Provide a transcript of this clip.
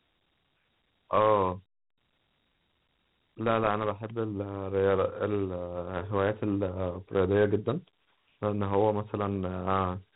اه لا لا انا بحب الرياضة الهوايات الرياضية جدا لان هو مثلا آه